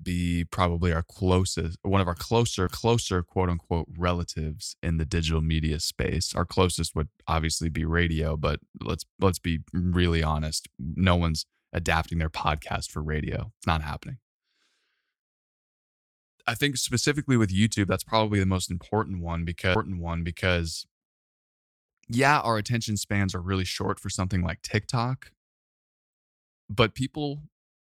be probably our closest, one of our closer quote unquote relatives in the digital media space. Our closest would obviously be radio, but let's let's be really honest. No one's adapting their podcast for radio. It's not happening. I think specifically with YouTube, that's probably the most important one because yeah, our attention spans are really short for something like TikTok, but people